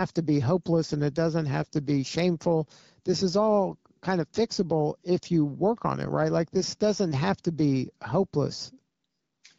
to be hopeless and it doesn't have to be shameful. This is all kind of fixable if you work on it, right? Like this doesn't have to be hopeless.